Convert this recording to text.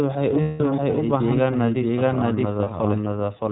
Shinnidu waxay u baahan tahay deegaan nadiif ah oo nafaqo leh.